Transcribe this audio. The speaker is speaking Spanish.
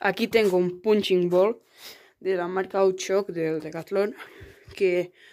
Aquí tengo un punching ball de la marca Shock del Decathlon, que